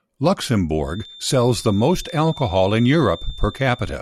Luxembourg sells the most alcohol in Europe per capita.